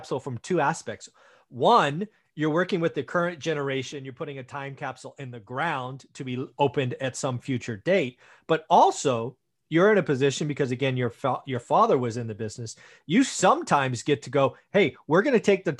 capsule from two aspects one you're working with the current generation you're putting a time capsule in the ground to be opened at some future date but also you're in a position because again your fa- your father was in the business you sometimes get to go hey we're going to take the